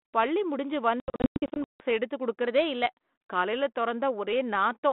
பள்ளி முடிஞ்சு வந்தோடனே டிபன் பாக்ஸ எடுத்து கொடுக்குறதே இல்ல, காலைல தொறந்தா ஒரே நாத்தம்